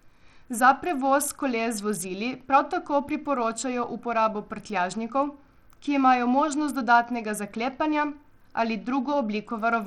Za prevoz koles z vozili prav tako priporočajo uporabo prtljažnikov, ki imajo možnost dodatnega zaklepanja ali drugo obliko